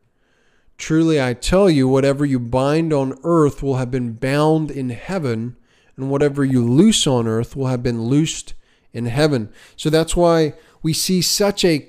Truly I tell you, whatever you bind on earth will have been bound in heaven, and whatever you loose on earth will have been loosed in heaven. So that's why we see such a